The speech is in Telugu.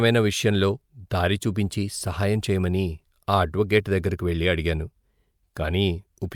విషయంలో దారి చూపించి, సహాయం చేయమని ఆ అడ్వొకేట్ దగ్గరకు వెళ్లి అడిగాను, కానీ